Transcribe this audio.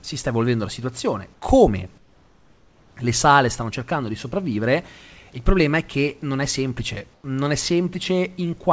si sta evolvendo la situazione, come le sale stanno cercando di sopravvivere. Il problema è che non è semplice, non è semplice in